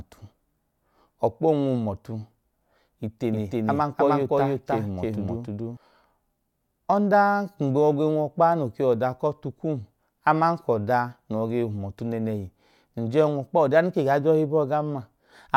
ọkpa oonwu hum ọtu, ọhi oota ke hum ọtu duu. Ọndan ka ng ke yọi nwọkpa noo ke wẹ ọda ku ọtu kum, aman ka ọda noo yọi hum ọtu nẹẹnẹhi, ng je ọọ nwu ọkpa, ọdiya num ke gaa je ọhi bọọ gan ma?